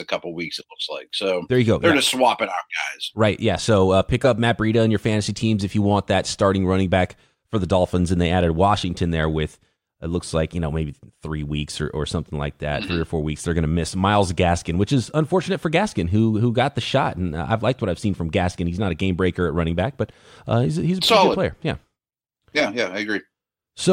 a couple weeks it looks like so there you go they're yeah. just swapping out guys right yeah so uh, pick up matt breida on your fantasy teams if you want that starting running back for the dolphins and they added washington there with it looks like you know maybe three weeks or, or something like that three or mm-hmm. four weeks they're going to miss myles gaskin which is unfortunate for gaskin who who got the shot and uh, i've liked what i've seen from gaskin he's not a game breaker at running back but uh, he's, he's a solid player yeah yeah yeah i agree so